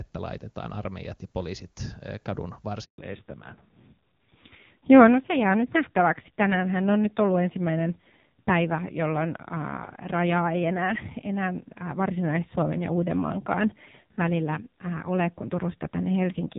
että laitetaan armeijat ja poliisit eh, kadun varsille estämään. Joo, no se jää nyt nähtäväksi. Tänään hän on nyt ollut ensimmäinen päivä, jolloin ää, rajaa ei enää, enää Varsinais-Suomen ja Uudenmaankaan välillä ää, ole, kun Turusta tänne Helsinkiin